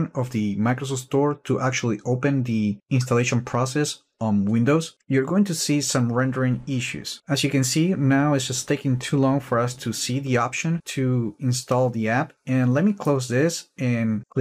of the Microsoft Store to actually open the installation process on um, Windows, you're going to see some rendering issues. As you can see, now it's just taking too long for us to see the option to install the app. And let me close this and